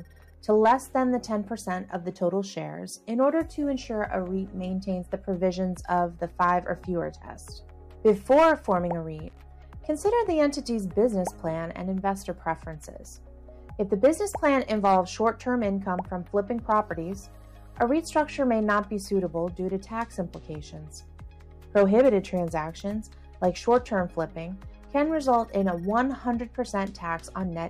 to less than the 10% of the total shares in order to ensure a REIT maintains the provisions of the five or fewer test. Before forming a REIT, consider the entity's business plan and investor preferences. If the business plan involves short term income from flipping properties, a REIT structure may not be suitable due to tax implications. Prohibited transactions, like short term flipping, can result in a 100% tax on net